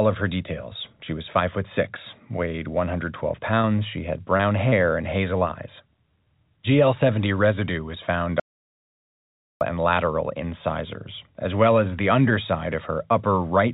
of her details. She was 5 foot 6, weighed 112 pounds, she had brown hair and hazel eyes. GL70 residue was found and lateral incisors, as well as the underside of her upper right